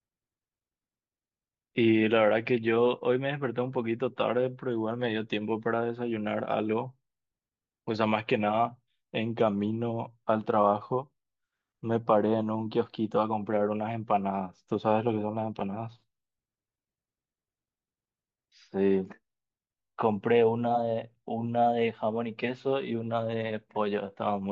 Y la verdad que yo hoy me desperté un poquito tarde, pero igual me dio tiempo para desayunar algo. O sea, más que nada, en camino al trabajo me paré en un kiosquito a comprar unas empanadas. ¿Tú sabes lo que son las empanadas? Sí, Compré una de, una de jamón y queso y una de pollo. Estaban